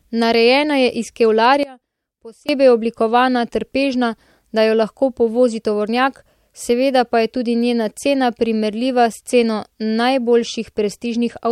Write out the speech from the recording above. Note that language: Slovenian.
Narejena je iz kevlarja, posebej oblikovana, trpežna, da jo lahko povozi tovornjak, seveda pa je tudi njena cena primerljiva s ceno najboljših prestižnih